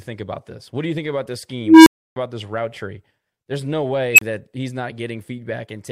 think about this? What do you think about this scheme? about this route tree? There's no way that he's not getting feedback and